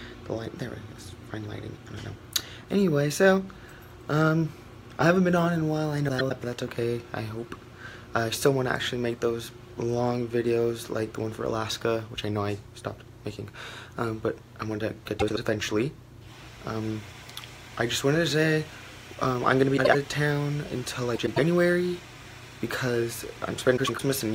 the light, there it is, fine lighting, I don't know. Anyway, so, um, I haven't been on in a while, I know that, but that's okay, I hope. I still want to actually make those long videos, like the one for Alaska, which I know I stopped making, um, but I want to get to those eventually. Um, I just wanted to say, um, I'm going to be out of town until, like, January, because I'm spending Christmas and